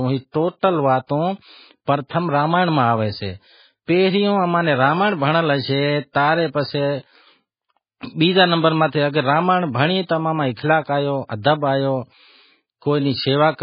سے سے، ای ٹوٹل واتوں، پرتھم رامائنڑ ماں آئیسیں، پہری امیں رامائنڑ بھنڑل ہوئیسے تارے پسے بیزے نمبر تے اگر رامائنڑ بھنڑی پسے اخلاق آیو، ادب آیو، کوئی شیوا